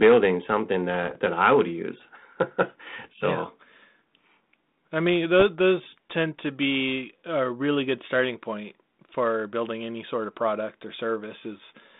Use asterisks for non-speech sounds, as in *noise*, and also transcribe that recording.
building something that that I would use. *laughs* so. Yeah. I mean, th- those tend to be a really good starting point for building any sort of product or service. Is